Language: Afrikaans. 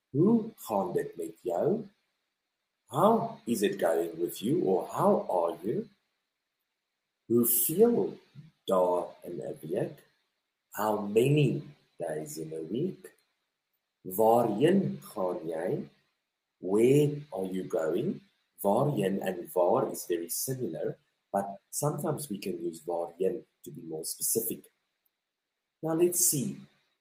Hoe gaan dit met jou? How is it going with you or how are you? Hoe veel dae in 'n week? How many days in a week? Waarheen gaan jy? Where are you going? Waarheen and waar is very similar, but sometimes we can use waarheen to be more specific. Now let's see.